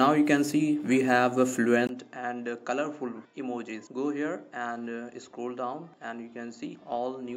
now you can see we have a fluent and colorful emojis go here and uh, scroll down and you can see all new